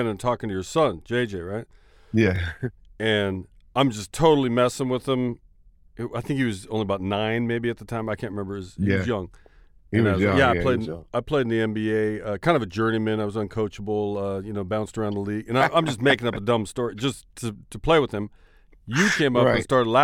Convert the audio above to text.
standing talking to your son, JJ, right? Yeah. and I'm just totally messing with him. I think he was only about nine, maybe at the time. I can't remember. His, he yeah. was young. He was, was young. Yeah, yeah, I played. I played in the NBA, uh, kind of a journeyman. I was uncoachable. Uh, you know, bounced around the league, and I, am just making up a dumb story just to to play with him. You came up right. and started